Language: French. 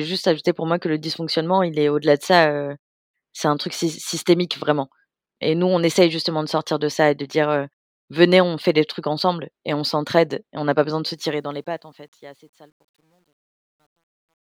juste ajouter pour moi que le dysfonctionnement, il est au-delà de ça. c'est un truc systémique vraiment. Et nous, on essaye justement de sortir de ça et de dire venez, on fait des trucs ensemble et on s'entraide. Et on n'a pas besoin de se tirer dans les pattes en fait. Il y a assez de salles pour tout le monde. Maintenant, il faut voir